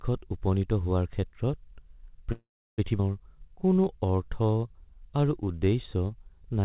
লক্ষ্যত উপনীত হোৱাৰ ক্ষেত্ৰত পৃথিৱীখনৰ কোনো অৰ্থ আৰু উদ্দেশ্য